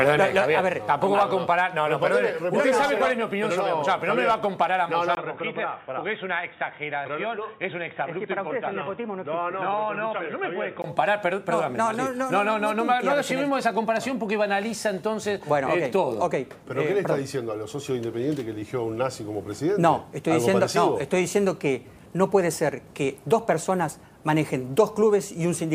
perdone, a ver, tampoco va a comparar. No, no, perdone. Usted sabe cuál es mi opinión sobre sea, pero no me va a comparar a Moyano con Hitler, porque es una exageración, es un exabrupto es no No, no, me puede comparar, perdóname. No, no, no. No, no, no, esa comparación porque banaliza entonces eh, todo. ¿Pero qué le eh, está diciendo a los socios independientes que eligió a un nazi como presidente? No, estoy diciendo que no puede ser que dos personas manejen dos clubes y un